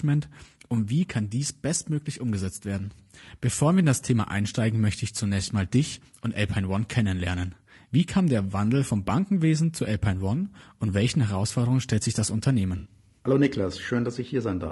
Management und wie kann dies bestmöglich umgesetzt werden? Bevor wir in das Thema einsteigen, möchte ich zunächst mal dich und Alpine One kennenlernen. Wie kam der Wandel vom Bankenwesen zu Alpine One und welchen Herausforderungen stellt sich das Unternehmen? Hallo Niklas, schön, dass ich hier sein